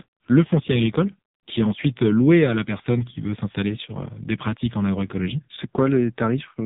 le foncier agricole qui est ensuite loué à la personne qui veut s'installer sur euh, des pratiques en agroécologie. C'est quoi les tarifs